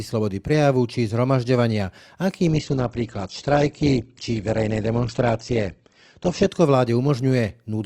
slobody prejavu či zhromažďovania, akými sú napríklad štrajky či verejné demonstrácie. To všetko vláde umožňuje núdzový